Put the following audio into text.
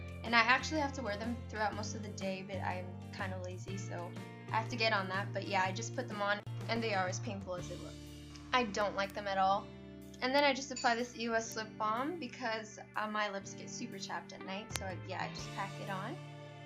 and I actually have to wear them throughout most of the day but I'm kind of lazy so I have to get on that but yeah I just put them on and they are as painful as they look. I don't like them at all. And then I just apply this EOS lip balm because uh, my lips get super chapped at night so I, yeah I just pack it on.